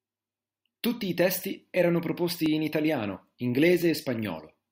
Tutti i testi erano proposti in italiano, inglese e spagnolo.